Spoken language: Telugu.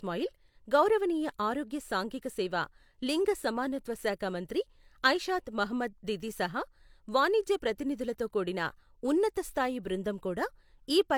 ఇస్మాయిల్, గౌరవనీయ ఆరోగ్య సాంఘికసేవ లింగ సమానత్వ శాఖ మంత్రి ఐషాత్ మొహమ్మద్ దిదిసహా వాణిజ్య ప్రతినిధులతో కూడిన ఉన్నతస్థాయి బృందం కూడా ఈ